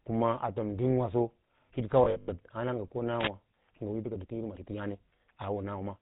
kuna a tom ding waso jit kawa kad hana ko nawa a nds tiiri intoyane aw oba